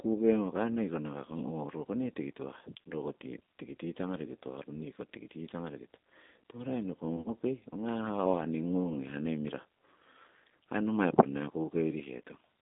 kukemaku noi koh nakakong oh roko nee tiki tuhah, roko tiki titangori tuhah niko ongi titangoriki tuhah. Ho aii nokongong okei ong aii haha' ningii ngongong nommai ponna kukeiriheton,